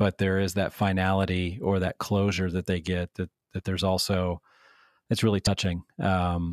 but there is that finality or that closure that they get that, that there's also, it's really touching. Um,